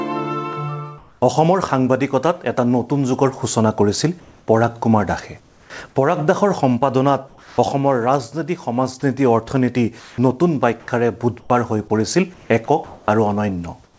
অসমৰ সাংবাদিকতাত এটা নতুন যুগৰ সূচনা কৰিছিল পৰাগ কুমাৰ দাসে পৰাগ দাসৰ সম্পাদনাত অসমৰ ৰাজনীতি সমাজনীতি অৰ্থনীতি নতুন ব্যাখ্যাৰে বুধবাৰ হৈ পৰিছিল একক আৰু অনন্য